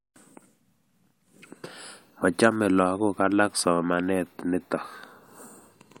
Machame lagok alak somanet nitok